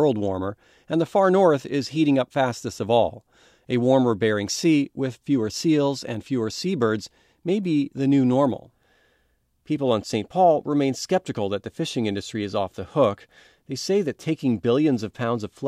world warmer, and the far north is heating up fastest of all. A warmer Bering Sea with fewer seals and fewer seabirds may be the new normal. People on St. Paul remain skeptical that the fishing industry is off the hook, they say that taking billions of pounds of flesh